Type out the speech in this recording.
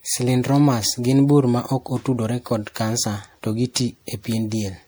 Cylindromas gin bur maok otudore kod kansa to giti e pien del.